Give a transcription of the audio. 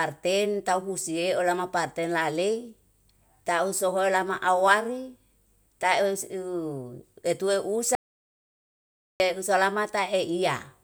parten tahusie olama parten lalei ta usoho lama awari ta etue usa die usala mata e'iya